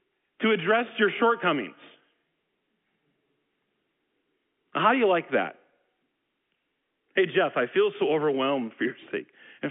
to address your shortcomings. How do you like that? Hey, Jeff, I feel so overwhelmed for your sake and